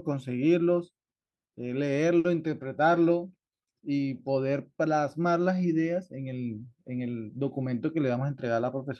conseguirlos eh, leerlo, interpretarlo y poder plasmar las ideas en el, en el documento que le vamos a entregar a la profesora